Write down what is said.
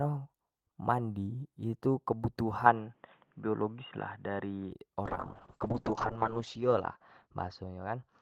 kareno mandi tu kebutuhan biologois lah daro orang, kebutuhan manusio lah bahaso nyo kan